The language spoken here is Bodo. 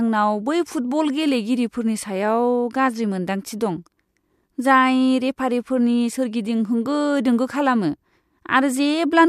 आंनाव बै फुटबल गेलेगिरिफोरनि सायाव गाज्रि मोन्दांथि दं, जाय रेफारिफोरनि सोरगिदिं होंगो दोंगो खालामो आरो जेब्लानो